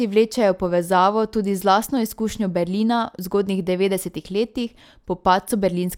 vlečejo povezavo tudi z lastno izkušnjo Berlina v zgodnjih devetdesetih letih po padcu berlinskega